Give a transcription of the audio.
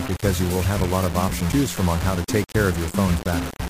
it because you will have a lot of options choose from on how to take care of your phone's battery.